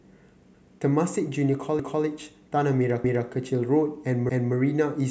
Temasek Junior College Tanah Merah Kechil Road and Marina